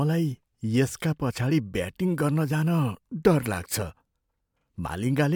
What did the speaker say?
मलाई यसका पछाडि ब्याटिङ गर्न जान डर लाग्छ। मालिङ्गाले